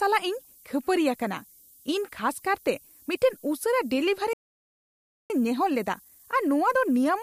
ᱥᱟᱞᱟᱜ ᱤᱧ ᱠᱷᱟᱹᱯᱟᱹᱨᱤ ᱟᱠᱟᱱᱟ ᱾ᱤᱧ ᱠᱷᱟᱥᱠᱟᱨᱛᱮ ᱢᱤᱫᱴᱟᱝ ᱩᱥᱟᱹᱨᱟ ᱰᱮᱞᱤᱵᱷᱟᱨᱤᱧ ᱱᱮᱦᱚᱨ ᱞᱮᱫᱟ ᱟᱨ ᱱᱚᱶᱟ ᱫᱚ ᱱᱤᱭᱟᱹᱢᱩᱫ